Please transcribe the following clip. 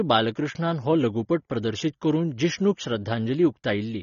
बालकृष्णान हो लघुपट प्रदर्शीत करून जिष्णूक श्रद्धांजली उक्तायिल्ली.